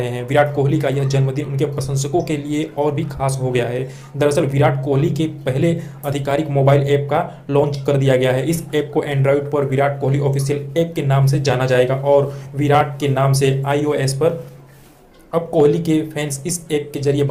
हैं विराट कोहली का यह जन्मदिन उनके प्रशंसकों के लिए और भी खास हो गया है दरअसल विराट कोहली के पहले आधिकारिक मोबाइल ऐप का लॉन्च कर दिया गया है इस ऐप को एंड्रॉयड पर विराट कोहली ऑफिशियल ऐप के नाम से जाना जाएगा और विराट के नाम से आईओएस पर अब कोहली के फैंस इस ऐप के जरिए